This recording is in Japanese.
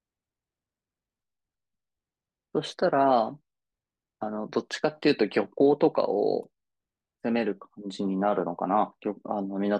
そしたら、あの、どっちかっていうと漁港とかを攻める感じになるのかな。漁あの、港